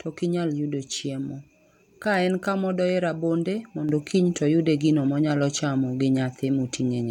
to ok inyal yudo chiemo. Ka en kama odoye rabonde mondo kiny to oyude gino monyalo chamo gi nyathi moting'o